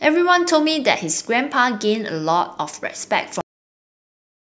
everyone told me that his grandpa gained a lot of respect from